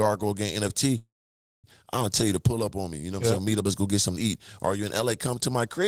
Gargoyle Gang NFT i gonna tell you to pull up on me. You know what I'm yeah. saying? Meet up, let's go get something to eat. Or you in LA, come to my